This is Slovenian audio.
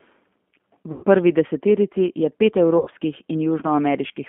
V prvi deseterici je pet evropskih in južnoameriških